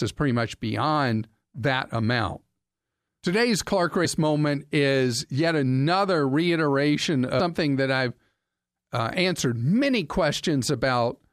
pretty much beyond that amount. Today's Clark Rageous moment is yet another reiteration of something that I've uh, answered many questions about